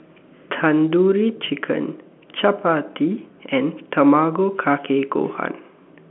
Tandoori Chicken Chapati and Tamago Kake Gohan